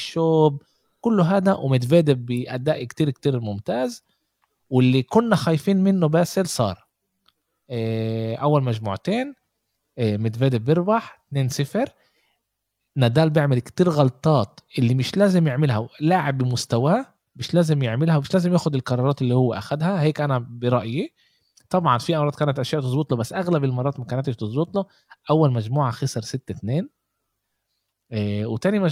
الشوب كله هذا ومدفيديف باداء كتير كتير ممتاز واللي كنا خايفين منه باسل صار آه، اول مجموعتين آه، مدفيديف بيربح 2-0 نادال بيعمل كتير غلطات اللي مش لازم يعملها لاعب بمستواه مش لازم يعملها ومش لازم ياخد القرارات اللي هو اخدها هيك انا برايي طبعا في مرات كانت اشياء تظبط له بس اغلب المرات ما كانتش تظبط له اول مجموعه خسر 6 2 إيه وتاني